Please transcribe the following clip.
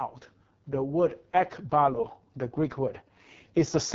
out, the word ekbalo, the Greek word, is the same